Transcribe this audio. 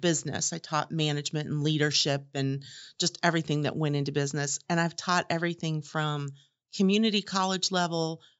business. I taught management and leadership and just everything that went into business. And I've taught everything from community college level